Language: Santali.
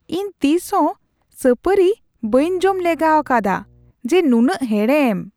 ᱤᱧ ᱛᱤᱥ ᱦᱚᱸ ᱥᱟᱹᱯᱟᱹᱨᱤ ᱵᱟᱹᱧ ᱡᱚᱢ ᱞᱮᱜᱟᱣᱟᱠᱟᱫᱟ ᱡᱮ ᱱᱩᱱᱟᱹᱜ ᱦᱮᱲᱮᱢ !